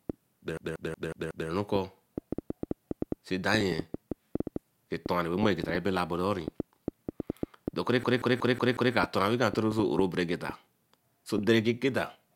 bereko sidene retonru reberekuterure rekukatun regetta se regeta seruregeta